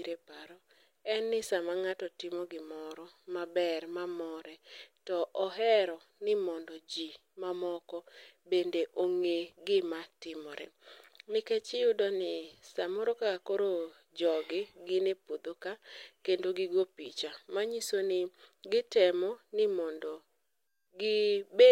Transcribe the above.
biro e paro en ni sama ng'ato timo gimoro maber mamore to ohero ni mondo ji mamoko bende ong'e gima timore, nikech iyudo ni samoro kaka koro jogi gin e puodho ka kendo gi go picha ,manyiso ni gitemo ni mondo gi bed